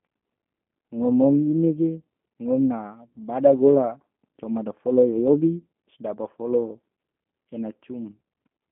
ngone mom ine ge ngone na bada gola coma dofolo yo yobi sedaba folo ena cum.